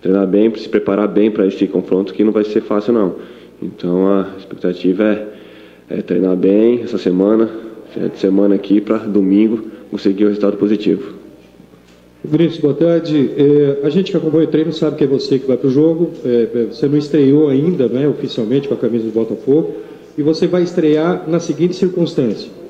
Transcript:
treinar bem, se preparar bem para esse confronto que não vai ser fácil não. Então a expectativa é, é treinar bem essa semana, de semana aqui para domingo conseguir um resultado positivo. Vinícius, boa tarde. É, a gente que acompanha o treino sabe que é você que vai para o jogo. É, é, você não estreou ainda, né, oficialmente, com a camisa do Botafogo. E você vai estrear na seguinte circunstância.